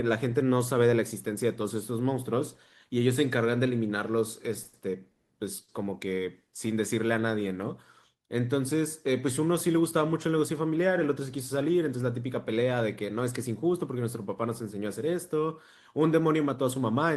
la gente no sabe de la existencia de todos estos monstruos y ellos se encargan de eliminarlos, este, pues como que sin decirle a nadie, ¿no? Entonces, eh, pues uno sí le gustaba mucho el negocio familiar, el otro se quiso salir, entonces la típica pelea de que no, es que es injusto porque nuestro papá nos enseñó a hacer esto, un demonio mató a su mamá,